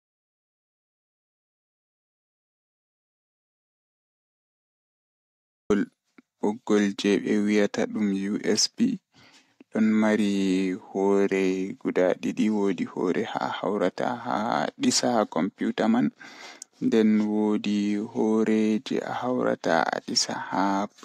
computer ngal to ngam haɓɓude printer ngal. Waawataa njiddaade wireless, jokkondir Wi-Fi ngam hokka to computer ngal. Njidi installation he printer ngal, njidi so tawii computer ngal